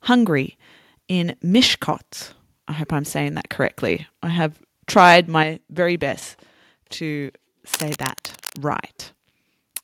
Hungary in Miskolc. I hope I'm saying that correctly. I have tried my very best to say that right.